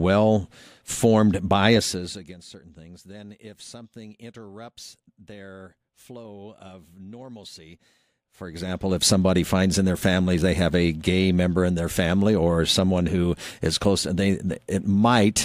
well formed biases against certain things, then if something interrupts their flow of normalcy, for example, if somebody finds in their families they have a gay member in their family or someone who is close, they it might